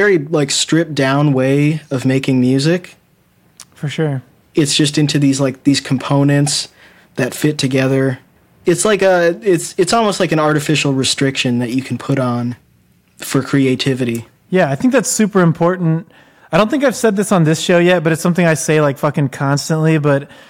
very like stripped down way of making music. For sure. It's just into these like these components that fit together. It's like a it's it's almost like an artificial restriction that you can put on for creativity. Yeah, I think that's super important. I don't think I've said this on this show yet, but it's something I say like fucking constantly, but